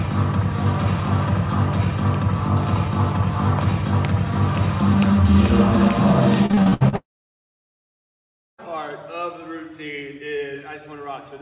just want to rock. So